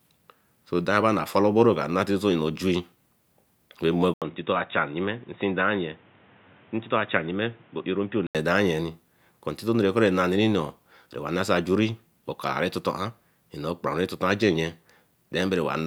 ru dainba nah falaberu najain ke mi co inteto ka chan time inse daña aye intèto a chan yime bah prempio Yen ko intito curry rena rine yo ка пести ajuri Henru ejunye dain bey ba